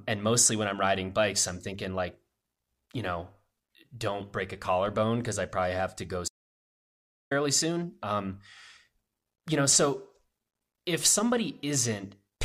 and mostly when I'm riding bikes, I'm thinking like, you know, don't break a collarbone because I probably have to go fairly soon. Um, you know, so if somebody isn't